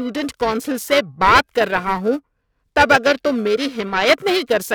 student council سے بات کر رہا ہوں تب اگر تم میری حمایت نہیں کر